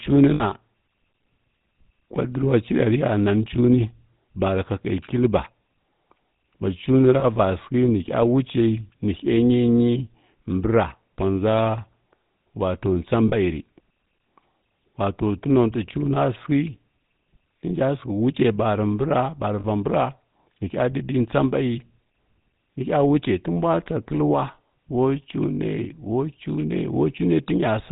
cunə na kwa dəllawa cəla rə ya manə cunə ba kwa rə hahəghə kilba wa avə ra va səghə ni hya wucə nə hyə nyi-nyi mbəra pwa dʒa wato ntsa ɓai vi wato tə nanatəi cuna səghə rənja səghə wucy ba rə mbəra barəva nbəra nə hya dədintsa mbai ri rə hya wucəi rə mbuwa tsa kəlləwa wo-cune-wo-cunə tə nya